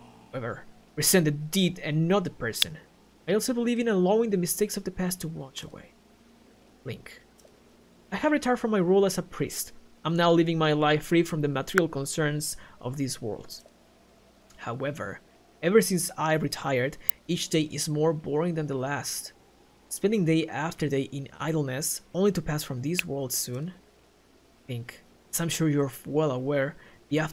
however, resent the deed and not the person. I also believe in allowing the mistakes of the past to wash away. Link. I have retired from my role as a priest. I'm now living my life free from the material concerns of this world. However, ever since I retired, each day is more boring than the last. Spending day after day in idleness, only to pass from this world soon? Link, as I'm sure you're well aware, the